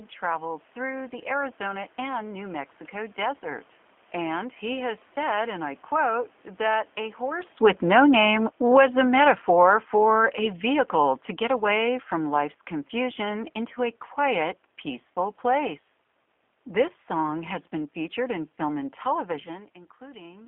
travels through the Arizona and New Mexico desert. And he has said, and I quote, that a horse with no name was a metaphor for a vehicle to get away from life's confusion into a quiet, peaceful place. This song has been featured in film and television, including